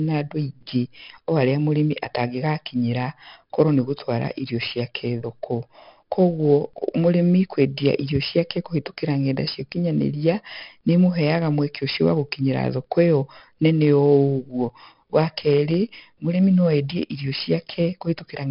ĩna andũ aingĩ o harĩa mũrĩmi atangĩgakinyĩra korwo nĩ gũtwara irio ciake thoko. Kũguo mũrĩmi kwendia irio ciake kũhĩtũkĩra ng'enda cia ũkinyanĩria, nĩ imũheaga mweke ũcio wa gũkinyĩra thoko ĩyo nene o ũguo. Wa keerĩ, mũrĩmi no endie irio ciake kũhĩtũkĩra